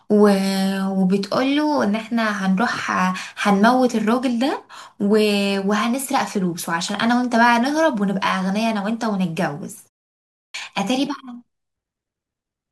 و... وبتقوله ان احنا هنروح ه- هنموت الراجل ده و... وهنسرق فلوسه عشان انا وانت بقى نهرب ونبقى اغنياء انا وانت ونتجوز اتاري بقى